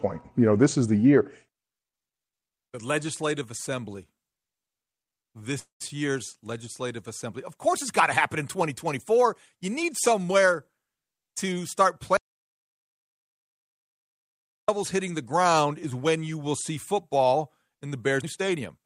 point. You know, this is the year. The Legislative Assembly. This year's Legislative Assembly. Of course, it's got to happen in 2024. You need somewhere to start planning. shovels hitting the ground is when you will see football in the Bears' new stadium.